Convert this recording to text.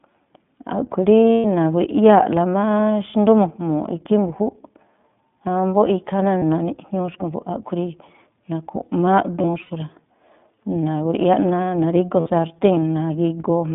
a̱ꞌkhui̱ rí nagrui̱ꞌyáa̱ꞌla má xndú mu̱ꞌjmu̱u̱ꞌ ikhí mbu̱júúꞌ, wámbóꞌ ikhaa rá, na̱ni̱ꞌjñuu xkui̱ mbu̱júúꞌ, a̱ꞌkhui̱ rí na̱khu̱ꞌmááꞌ duun xkui̱ rá. Na̱grui̱ꞌyáꞌ na̱rígu sartíi̱n nagigoo